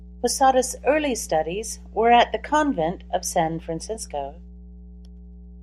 Posadas' early studies were at the convent of San Francisco.